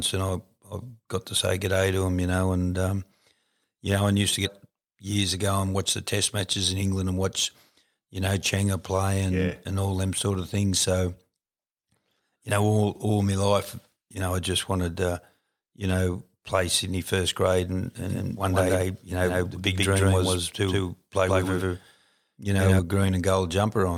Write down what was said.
and I, I got to say good day to them, you know, and um, you know, I used to get years ago and watch the Test matches in England and watch, you know, Changa play and yeah. and all them sort of things. So, you know, all all my life, you know, I just wanted, uh, you know play Sydney first grade, and, and one day, you know, the big dream was to play with a, you know, a green and gold jumper on,